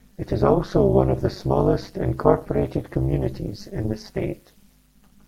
It is also one of the smallest incorporated communities in the state.